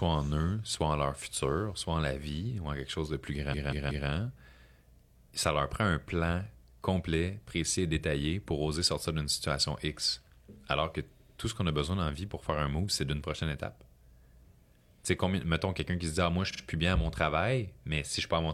en eux, soit en leur futur, soit en la vie, ou en quelque chose de plus grand, ça leur prend un plan complet, précis et détaillé pour oser sortir d'une situation X. Alors que tout ce qu'on a besoin dans la vie pour faire un move, c'est d'une prochaine étape. Tu sais, mettons quelqu'un qui se dit Ah, moi, je suis plus bien à mon travail, mais si je pas à mon